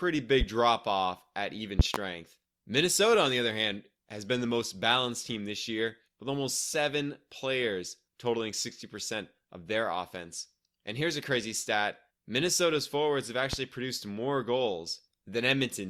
big drop off at even strength. Minnesota, on the other hand, has been the most balanced team this year with almost seven players totaling 60% of their offense. And here's a crazy stat Minnesota's forwards have actually produced more goals than Edmonton